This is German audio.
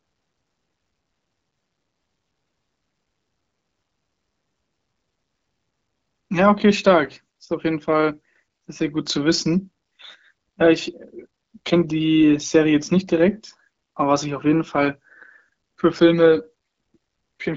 Ja, okay, stark. Ist auf jeden Fall sehr, sehr gut zu wissen. Ja, ich kenne die Serie jetzt nicht direkt, aber was ich auf jeden Fall für Filme auf jeden